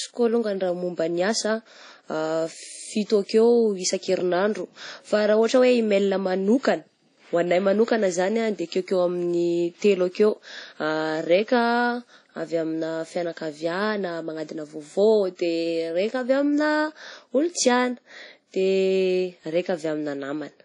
azoko alongany raha momban'ny asa ah, fito akeo isan-kerinandro, fa raha ohatra hoe i mail manokana ho anahy manokana zany ah de kekeo amin'ny telo akeo, raika avy amigna fianakaviagna manadina vôvô, de raika avy amigna olo-tiagna, de raika avy amigna namana.